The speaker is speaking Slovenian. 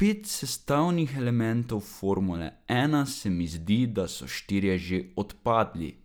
pet sestavnih elementov formule ena, se mi zdi, da so štirje že odpadli.